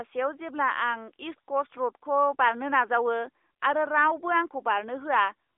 बेलासियाव जेब्ला आं इस्ट क'स्ट र'डखौ बारनो नाजावो आरो रावबो आंखौ बारनो होआ,